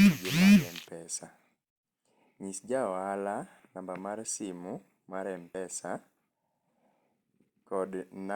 gige mag Mpesa. Ng'is ja ohala namba mar simu mar Mpesa kod